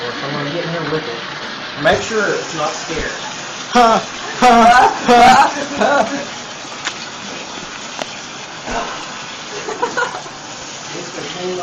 so I'm gonna get in here with it. Make sure it's not scared. Ha ha ha ha. It's the clean